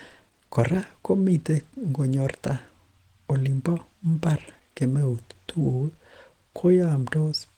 kora komiten konyorta olin bo mbar kemeut tukuk ii koyamtos